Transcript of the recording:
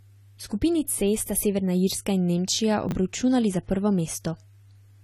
V skupini C sta Severna Irska in Nemčija obračunali za prvo mesto.